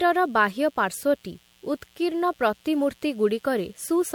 ବାହ୍ୟ ପାର୍ଶ୍ୱଟି ଉତ୍କୀର୍ଣ୍ଣ ପ୍ରତିମୂର୍ତ୍ତିଗୁଡ଼ିକରେ